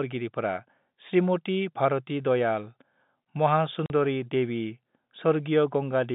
महरगिरिफोरा श्रीमती भारती दयाल, महासुंदरी देवी, स्वर्गीय गंगा